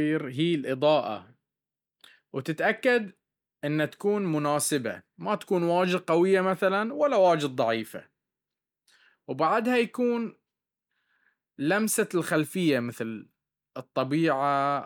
هي الاضاءة وتتاكد انه تكون مناسبة, وبعدها يكون لمسة الخلفية مثل الطبيعة